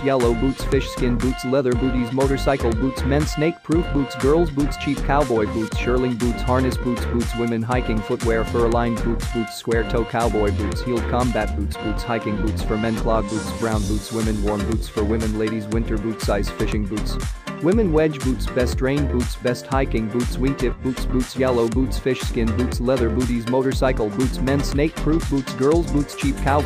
yellow boots, fish skin boots, leather booties, motorcycle boots, men snake proof boots, girls boots, cheap cowboy boots, shearling boots, harness boots, boots, women hiking footwear, fur lined boots, boots, square toe cowboy boots, heeled combat boots, boots, hiking boots for men, clog boots, brown boots, women warm boots for women, ladies, winter boots, size fishing boots. Women wedge boots, best rain boots, best hiking boots, wingtip boots, boots, yellow boots, fish skin boots, leather booties, motorcycle boots, men snake proof boots, girls boots, cheap cowboy